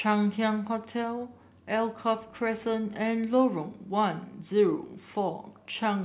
Chang Ziang Hotel Alkaff Crescent and Lorong one zero four Changi